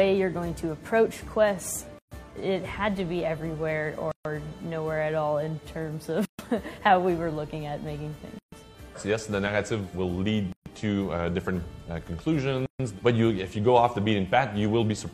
you're going to approach quests. It had to be everywhere or nowhere at all in terms of how we were looking at making things. So yes, the narrative will lead to uh, different uh, conclusions, but you, if you go off the beaten path, you will be